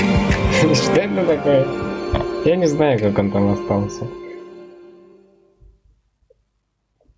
Что это такое? Я не знаю, как он там остался.